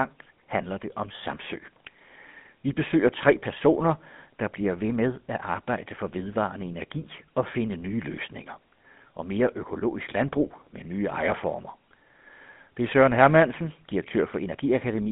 handler det om Samsø. Vi besøger tre personer, der bliver ved med at arbejde for vedvarende energi og finde nye løsninger. Og mere økologisk landbrug med nye ejerformer. Det er Søren Hermansen, direktør for Energiakademiet.